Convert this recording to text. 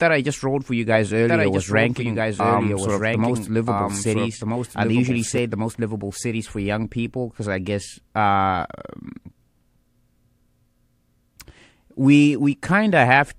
that I just rolled for you guys earlier was ranking um, sort of the most livable cities. Uh, they usually say the most livable cities for young people because I guess uh, we we kind of have